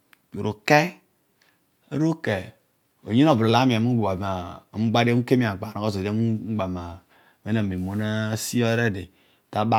kedio uke, uke oyiin obolol ami, ami ukam io agba anogho zodi, ami ugba mamem bho nasi already tabaal